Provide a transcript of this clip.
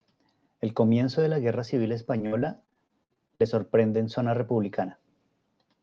El comienzo de la Guerra Civil Española le sorprende en zona republicana.